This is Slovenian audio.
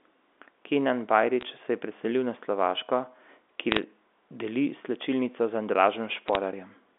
Kenan Bajrić se je preselil na Slovaško, kjer deli slačilnico z Andražem Šporarjem.